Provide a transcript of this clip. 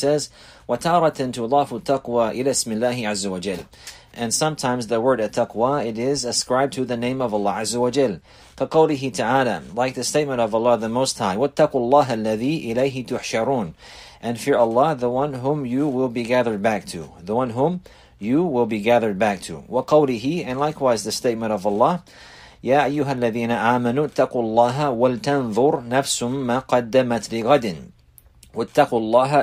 says, وَتَارَةً تُضَافُ التَّقْوَى إِلَى اسْمِ اللَّهِ عَزَّ وَجَلَ And sometimes the word taqwa, it is ascribed to the name of Allah Azza wa كَقَوْلِهِ تَعَالَى Like the statement of Allah the Most High, وَاتَّقُوا اللَّهَ الَّذِي إِلَيْهِ تُحْشَرُونَ And fear Allah, the one whom you will be gathered back to. The one whom you will be gathered back to. وَقَوْلِهِ And likewise the statement of Allah, يا أيها الذين آمنوا اتقوا الله ولتنظر نفس ما قدمت لغد واتقوا الله